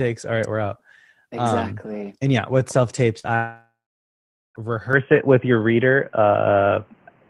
takes. All right, we're out. Um, exactly. Um, and yeah, with self tapes, I rehearse it with your reader uh,